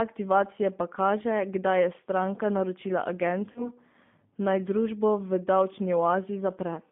deaktivacije pa kaže, kdaj je stranka naročila agentu, naj družbo v davčni oazi zapre.